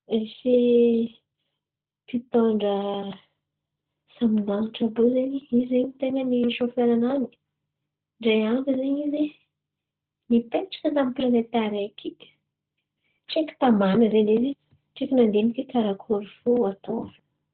nisy olo itôndra sambon-danitra àby io zen̈y. Izen̈y ten̈a ny sofera nay, ndray andra zen̈y izy nipetraka taminy pilanety areky. Tsaiky tamana zen̈y izy, tiô fo nandiniky karakory fo atô.